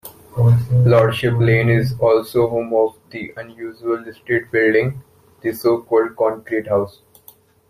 Lordship Lane is also home of the unusual listed building, the so-called "Concrete House".